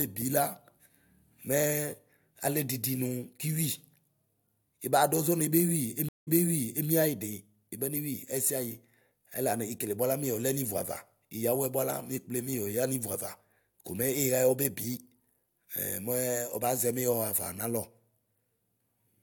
kobeebila mɛɛ alɛ didi nuu kiωui, ibaduɔʒɔ nébeyui emie ayidi ɛ baneyui ɛyisiayi; ayila ni yikele bua la miyɔlɛ nivuava. Ɩyɔωɛ buala miikple miyoyɔ nivuava. Komɛ ɩɣɛ o be bi. mɛɛ ɔbaʒmi ɔɣafa nalɔ.